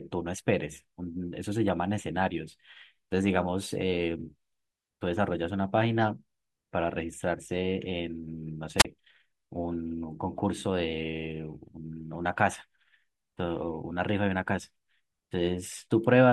tú no esperes. Un- Eso se llaman escenarios. Entonces, digamos, eh, tú desarrollas una página para registrarse en, no sé, un, un concurso de un- una casa, o una rifa de una casa. Entonces, tú pruebas